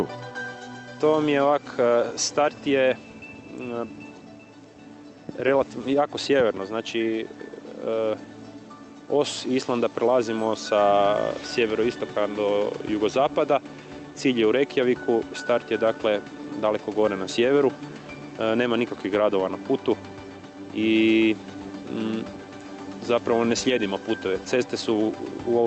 to mi je ovak, e, start je e, relativno, jako sjeverno, znači e, os Islanda prelazimo sa sjeveroistoka do jugozapada, cilj je u Rekjaviku, start je dakle daleko gore na sjeveru, nema nikakvih gradova na putu i zapravo ne slijedimo putove. Ceste su u ovo